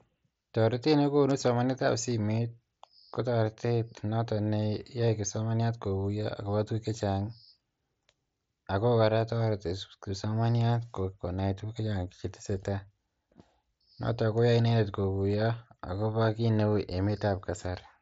Toretet nekonu somanet ab simet kotoretet not kokonu konai kipsomanyat ng'alek chechang akotoreti konai kipsomanyat ng'alek chechang akobo emet